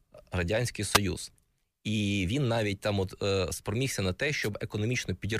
радянський союз. І він навіть там от е, спромігся на те, щоб економічно